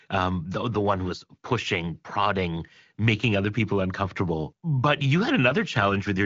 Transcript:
um, the, the one who was pushing, prodding, making other people uncomfortable. But you had another challenge with your